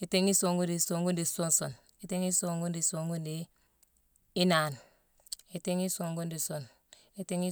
itééghi songune dii songune dii suune sune, itééghi songune dii songune dii inaane, itééghi songune dii suune, itééghi